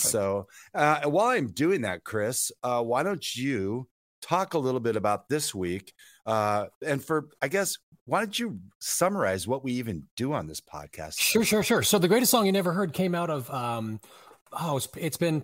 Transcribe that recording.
so uh, while I'm doing that, Chris, uh, why don't you talk a little bit about this week. Uh, and for, I guess, why don't you summarize what we even do on this podcast? Sure, sure, sure. So the greatest song you never heard came out of, um, oh, it's, it's been